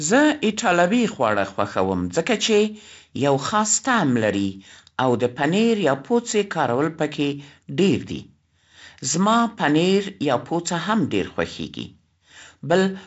زه ایټالوي خواړه خوښوم. ځکه چې یو خاص طعم لري او د پنېر یا پوڅې کارول پکې ډېر دي. زما پنېر یا پوڅه هم ډېر خوښېږې. بل